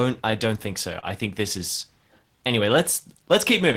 don't. I don't think so. I think this is. Anyway, let's let's keep moving,